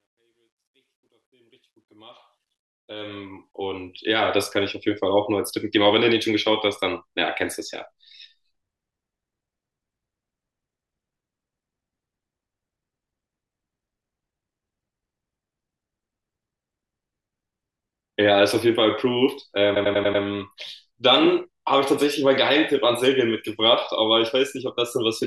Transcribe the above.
Favorites. Richtig guter Film, richtig gut gemacht. Ähm, und ja, das kann ich auf jeden Fall auch nur als Tipp geben. Aber wenn du den schon geschaut hast, dann ja, kennst du es ja. Ja, ist auf jeden Fall approved. Ähm, dann habe ich tatsächlich meinen Geheimtipp an Serien mitgebracht, aber ich weiß nicht, ob das denn was für